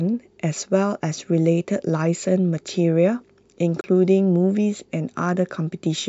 as well as related licensed material including movies and other competitions